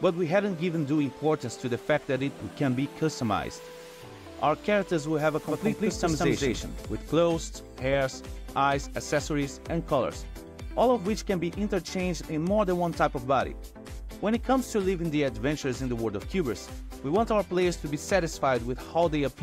but we hadn't given due importance to the fact that it can be customized. Our characters will have a complete customization, with clothes, hairs, eyes, accessories and colors, all of which can be interchanged in more than one type of body, when it comes to living the adventures in the world of Kubberz, we want our players to be satisfied with how they appear